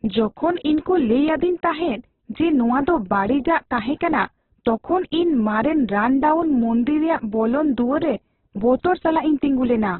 ᱡᱚᱠᱷᱚᱱ ᱤᱧᱠᱚ ᱞᱟᱹᱭ ᱟᱹᱫᱤᱧ ᱛᱟᱦᱮᱸᱫ ᱡᱮ ᱱᱚᱶᱟ ᱫᱚ ᱵᱟᱹᱲᱤᱡᱼᱟᱜ ᱛᱟᱦᱮᱸ ᱠᱟᱱᱟ ᱛᱚᱠᱷᱚᱱ ᱤᱧ ᱢᱟᱨᱮᱱ ᱨᱟᱱᱼᱰᱟᱣᱩᱱ ᱢᱚᱱᱫᱤᱨ ᱨᱮᱭᱟᱜ ᱵᱚᱞᱚᱱ ᱫᱩᱣᱟᱹᱨ ᱨᱮ ᱵᱚᱛᱚᱨ ᱥᱟᱞᱟᱜᱼᱤᱧ ᱛᱤᱸᱜᱩ ᱞᱮᱱᱟ ᱾